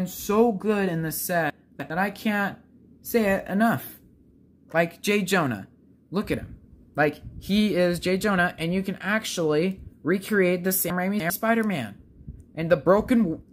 so good in the set that I can't say it enough. Like Jay Jonah. Look at him. Like, he is Jay Jonah, and you can actually recreate the Sam Raimi Spider-Man. And the broken